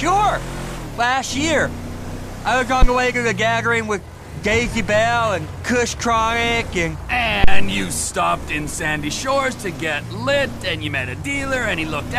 Sure. Last year. I was on the way to the gathering with Daisy Bell and Kush Chronic and... And you stopped in Sandy Shores to get lit, and you met a dealer, and he looked